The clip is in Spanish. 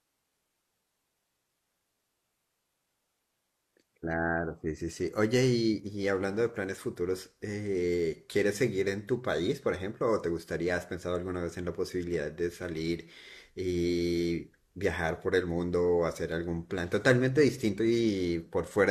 Claro, sí, sí, sí. Oye, y, y hablando de planes futuros, eh, ¿quieres seguir en tu país, por ejemplo, o te gustaría, has pensado alguna vez en la posibilidad de salir y viajar por el mundo o hacer algún plan totalmente distinto y por fuera